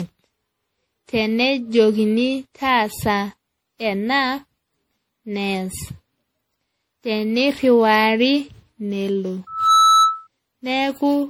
tenejokini taasa ena nees. teniriwari nelo. neeku